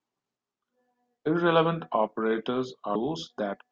Irrelevant operators are those that